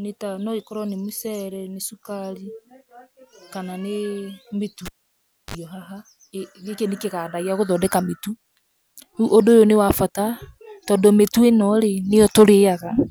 nĩ ĩkorwo nĩ mĩcere, nĩ cukari, kana nĩ mĩtu haha. Gĩkĩ nĩ kĩganda gĩa gũthondeka mĩtu. Rĩu ũndũ ũyũ nĩ wa bata tondũ mĩtũ ĩno rĩ, nĩ yo tũrĩaga,